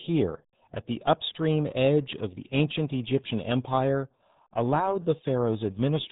here at the upstream edge of the ancient Egyptian empire allowed the pharaoh's administrators